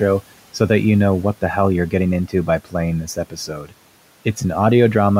intro so that you know what the hell you're getting into by playing this episode. It's an audio drama